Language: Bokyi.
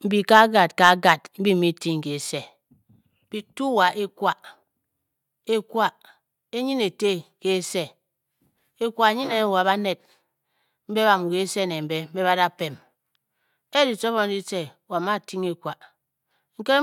Byitu mbyi ke agat ke agat mbyi bi mu bi ting kese. kyitu wa ekwa, ekwa enyin eti ke ese, ekwa nkyi neen wa onet mbe ba mmu kese ne mbe be ba da pem. e e ditcifiring dyitce wo amu a-ti ng ekwa. nkere